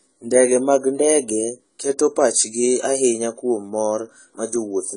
Ndege mag ndege keto pachgi ahinya kuom mor ma jowuoth